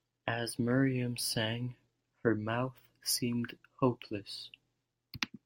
As Miriam sang her mouth seemed hopeless.